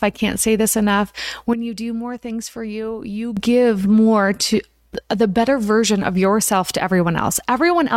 I can't say this enough. When you do more things for you, you give more to the better version of yourself to everyone else. Everyone